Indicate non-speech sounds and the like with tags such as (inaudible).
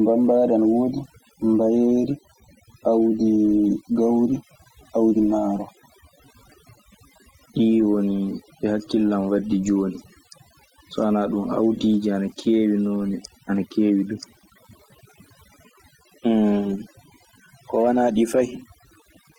mbambaari ana wode, mbayeri, awdi gawri, awdi maaro. Ɗii woni wi hakkillle an waddi jooni. So wanaa ɗun awdiiji ana keewi noone, ana keewi du. (hesitation) ko wonaa ɗi fay,